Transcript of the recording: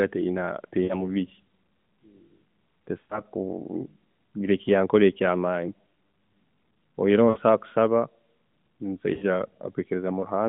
ngu teyina mubiri. Tesobola kugira ekyekola ekyamaani, oyihireho osobola kusaba, omuseija okeikiriza mu Ruhanga